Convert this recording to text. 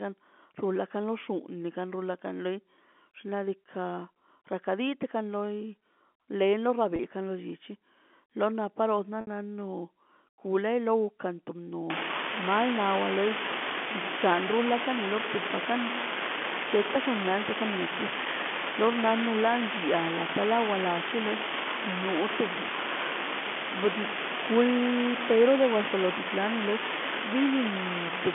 la ta xnaꞌ diika' rraka ri odri et waler la na ro llu wa ler ba xaken la chean wa nar kul per lo de wizotitlani loi binin tloi